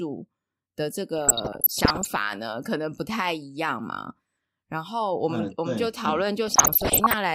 术的这个想法呢，可能不太一样嘛。然后我们我们就讨论，就想说，哎，那来